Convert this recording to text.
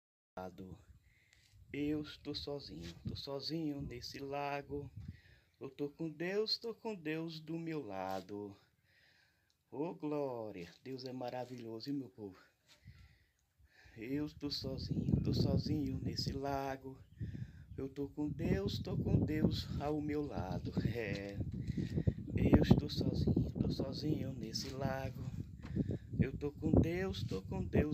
lado. Eu estou sozinho, tô sozinho nesse lago. Eu tô com Deus, tô com Deus do meu lado. Oh glória, Deus é maravilhoso, meu povo? Eu tô sozinho, tô sozinho nesse lago. Eu tô com Deus, tô com Deus ao meu lado. É. Eu estou sozinho, estou sozinho nesse lago. Eu tô com Deus, tô com Deus